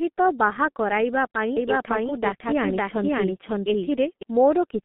ସହିତ ବାହା କରାଇବା ପାଇଁ, ଏଠାକୁ ଡାକି ଆଣିଛନ୍ତି, ଏଥିରେ ମୋର